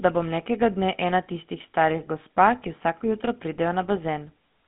da bom nekega dne ena tistih starih gospa, ki vsako jutro pridejo na bazen.